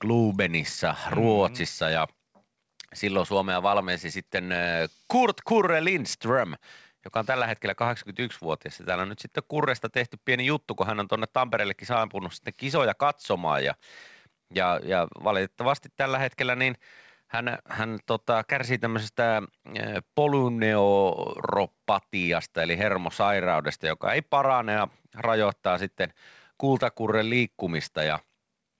Glubenissa, mm-hmm. Ruotsissa ja silloin Suomea valmensi sitten Kurt Kurre Lindström, joka on tällä hetkellä 81-vuotias. täällä on nyt sitten Kurresta tehty pieni juttu, kun hän on tuonne Tampereellekin saapunut sitten kisoja katsomaan ja, ja, ja valitettavasti tällä hetkellä niin – hän, hän tota, kärsii tämmöisestä äh, polyneuropatiasta eli hermosairaudesta, joka ei parane ja rajoittaa sitten kultakurren liikkumista ja